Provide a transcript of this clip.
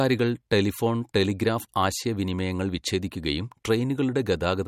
telephone, telegraph ആശയവിനിമയങ്ങൾ വിച്ഛേദിക്കുകയും ട്രെയിനുകളുടെ ഗതാഗതം